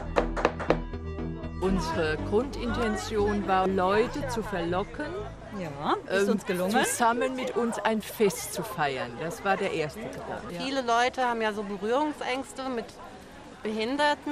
Unsere Grundintention war, Leute zu verlocken, ja, ist ähm, uns gelungen. Zusammen mit uns ein Fest zu feiern. Das war der erste Gedanke. Ja. Viele Leute haben ja so Berührungsängste mit Behinderten,